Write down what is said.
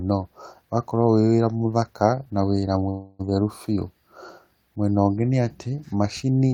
mũno, ũgakorwo wĩ wira mũthaka, na wĩra mũtherũ biũ. Mwena ũngĩ nĩ atĩ macini